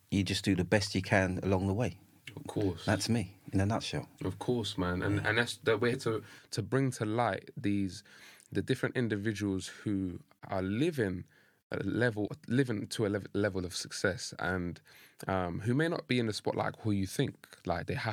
you just do the best you can along the way. Of course. That's me in a nutshell. Of course, man. And yeah. and that's that we're to to bring to light these the different individuals who are living a level living to a level, level of success and um, who may not be in the spotlight who you think like they have